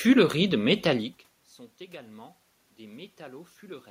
fullerides métalliques sont également des métallofullerènes.